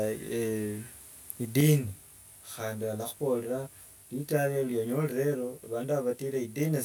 itini sana, khandi alakhuborera ritala rionyorere eryo bandu abho bhatira itini